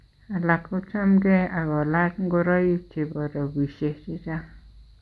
Alak kochamkei ak kolach ngoroik che bo robishe che chang.